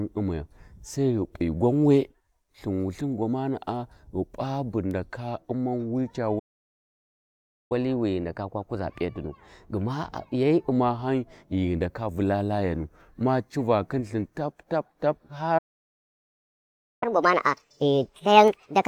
ummiya sai ghu p’i gwan we lthin Wulthin gwamana'a ghi p’a bu ndaka uman Wali wi ghi ndaka kwa kuʒa p’iyatinu gma ye umahau ghi hi ndaka vulan layanu ma civa khin lthin tap tap tap har gwamana’a ghi ghu lthayau dakakhi